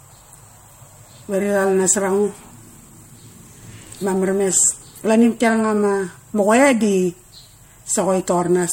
ve ri ral nasarango. Mamar mes, qlani vat iaranga ma, ma qoe di, sa qoir toqor nas